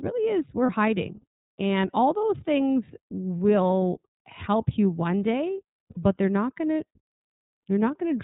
really is, we're hiding. And all those things will help you one day, but they're not going to they're not going to